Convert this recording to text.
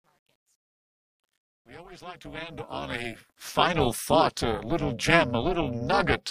markets. We always like to end on a final thought, a little gem, a little nugget